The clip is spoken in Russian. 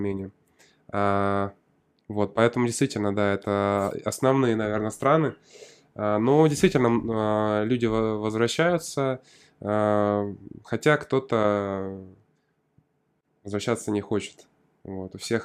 Армению. А, вот, поэтому действительно, да, это основные, наверное, страны. А, но действительно, а, люди возвращаются, Э, хотя кто-то возвращаться не хочет. Вот. У всех